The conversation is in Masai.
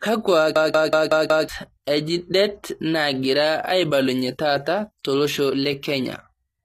kakua enji det naagira aibalunye taata tolosho lekenya